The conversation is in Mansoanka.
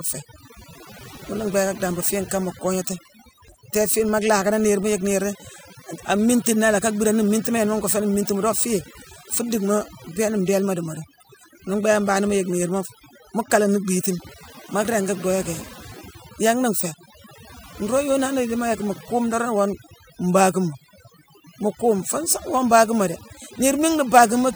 fhéé. Ghuuna mbhééké dhambu fiine kane koognati. Téé fiine, maa lhaakani niirma yicki niir-a-mmiitine alacka bhiirani, mmiitima yééna ngoo fééni mmiitima. Mu doo fiiye, fuu dickma bééne ndééle dii moodo. Ghuna mbhééké mbangh nii mu yick niirma-fu-mu kaalani dhiitine. Ma riingi dhoo yicki yangh na nféé. Nroog yooni hani idiimo yicki mu kuume doorong, woo mbaakimo. Mu kuume fuune song woo mbaakimo déé. Niir miigh la bhaakimo